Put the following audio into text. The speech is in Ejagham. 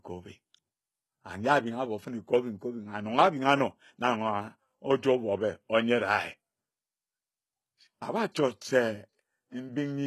kobing and ye abinga abor fene kobing kobing and abinga anor na nyung owa ojio obui obe oyae, abachot se mbing